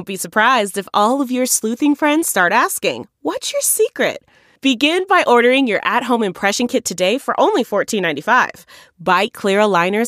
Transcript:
be surprised if all of your sleuthing friends start asking, "What's your secret?" Begin by ordering your at-home impression kit today for only $14.95. Byte Clear aligners